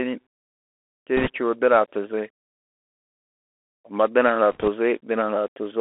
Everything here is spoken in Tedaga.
tedî, tedî čûwo duna-ã tuzi, amma duna hunã tuzi, duna hunã tuzoo,